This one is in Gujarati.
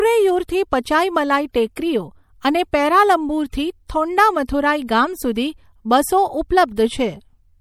થુરૈયુરથી પચાઈમલાઈ ટેકરીઓ અને પેરામ્બલૂરથી થોંડામંથુરાઈ ગામ સુધી બસો ઉપલબ્ધ છે.